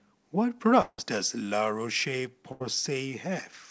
what products does La Roche Porsay have